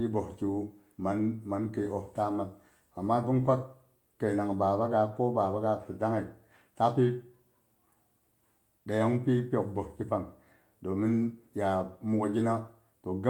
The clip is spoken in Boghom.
boeskiyu man man khi osta mal, amma ghin kwa kai nang baba gak ko baba gak ti danghai ta pi dayan pi pyok boeskipang domin ya mugh gina ko